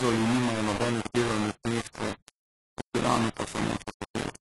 Izoli nimajo nobenih delovnih mest več, v Piranu pa samo še hotele.